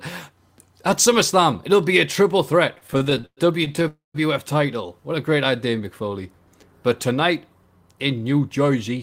at SummerSlam. It'll be a triple threat for the WWF title. What a great idea, McFoley. But tonight in New Jersey,